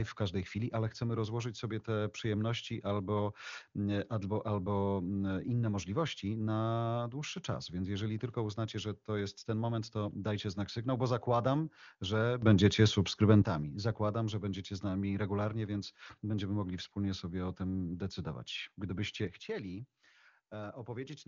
w każdej chwili, ale chcemy rozłożyć sobie te przyjemności albo, mm, albo, albo mm, inne możliwości na dłuższy czas. Więc jeżeli tylko uznacie, że to jest ten moment, to dajcie znak sygnał, bo zakładam, że będziecie subskrybentami. Zakładam, że będziecie z nami regularnie, więc będziemy mogli wspólnie sobie o tym decydować. Gdybyście chcieli, E, opowiedzieć